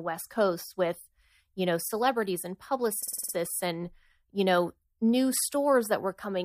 West Coast with, you know, celebrities and publicists and, you know, new stores that were coming